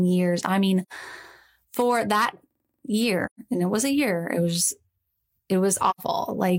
years. I mean, for that year, and it was a year, it was it was awful. Like